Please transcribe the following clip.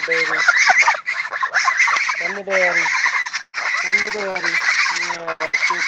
baby. Come to daddy. Come to daddy. Yeah,